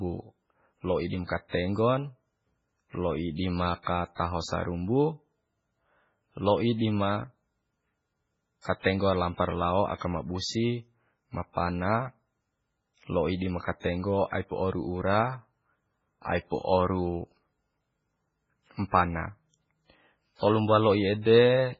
lo'i dim katenggon lo'i dima kataho sarumbu lo'i di ma katenggo lampar lao aka ma busi ma pana lo'i dim katenggo aib oru ura aib oru mpana tolu mbua lo'i ede